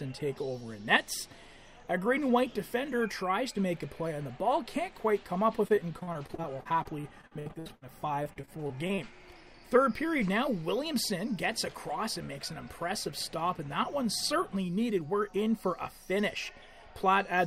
take over in nets. A green and white defender tries to make a play on the ball, can't quite come up with it, and Connor Platt will happily make this one a 5 to 4 game. Third period now, Williamson gets across and makes an impressive stop, and that one certainly needed. We're in for a finish. Platt adds